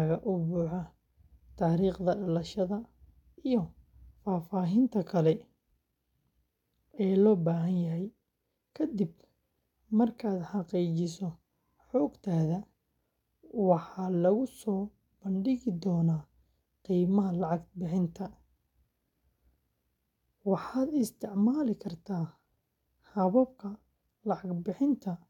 u buxa tariqda dalashadha iyo fafahinta kale ee lobahanyahay kadib markad haqijiso xogtadha waxa laguso bandigi dona qeymaha lacag bixinta. Waxad isticmali karta hababka lacag bixinta